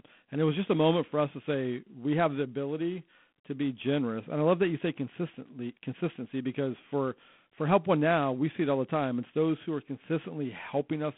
and it was just a moment for us to say we have the ability to be generous. And I love that you say consistently consistency because for for Help One Now, we see it all the time. It's those who are consistently helping us